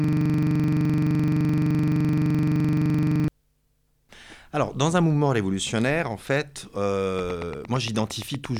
alors, dans un mouvement révolutionnaire, en fait, euh, moi j'identifie